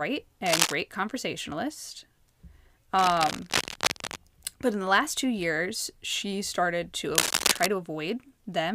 bright and great conversationalist. Um, but in the last two years, she started to try to avoid them